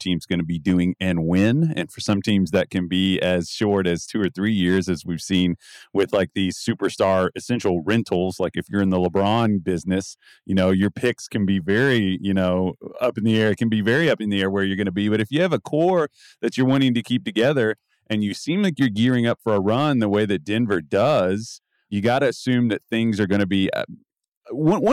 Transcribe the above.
team's going to be doing and when. And for some teams, that can be as short as two or three years, as we've seen with like these superstar essential rentals. Like if you're in the LeBron business, you know your picks can be very you know up in the air. It can be very up in the air where you're going to be. But if you have a core that you're wanting to keep together, and you seem like you're gearing up for a run the way that Denver does you got to assume that things are going to be uh, one, one